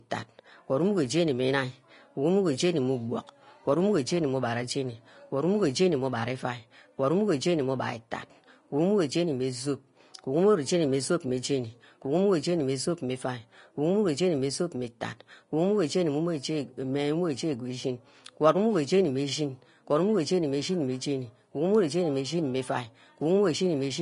itat, ugwod umogo jemi meh inine, ogwod umogo jeni meh ubuck, ogwod umogo jeni meh ubara jeni, ogwod umogo jeni ubara iuai, ogwod umugo jeni meh ubara itat, ogwod umogo jeni meh zup, ogwod umogo jeni meh zup mmeh jeni, ogwod umogo jeni meh zup meh iuai, ogwod umogo jeni, umogo jeni meh shin meh iuai, ogwod umogo shin meh shin